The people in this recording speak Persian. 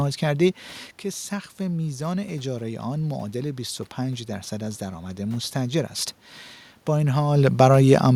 کرده که سقف میزان اجاره آن معادل 25 درصد از درآمد مستجر است. با این حال برای